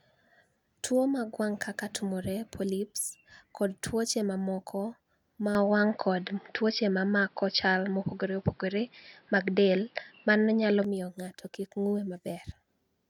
Tuwo mag wanig' kaka tumore,( polyps) kod tuoche mamoko mag wanig' kod tuoche ma mako chal mopogore opogore mag del mano niyalo miyo nig'ato kik nig'we maber.